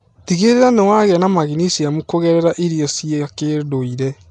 Tigĩrĩra nĩ wagia na magineciamu kũgerera irio cia kĩndũire.